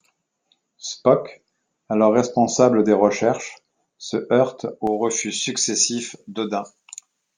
Spock, alors responsable des recherches, se heurte aux refus successifs d'Hodin.